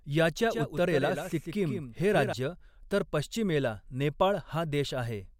याच्या उत्तरेला सिक्कीम हे राज्य तर पश्चिमेला नेपाळ हा देश आहे.